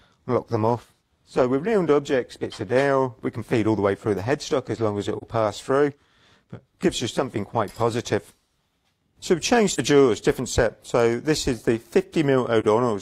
lock them off. So with round objects, bits of dowel, we can feed all the way through the headstock as long as it pass through, but gives you something quite positive. So we've changed the jaws, different set. So this is the 50mm O'Donnell's,